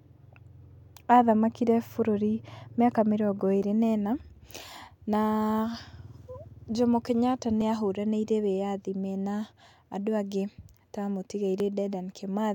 athamakire bũrũri mĩaka mĩrongo ĩrĩ na ĩna. Na Jomo Kenyatta nĩahũranĩire wĩathi mena andũ angĩ ta mũtigairĩ Dedan Kimathi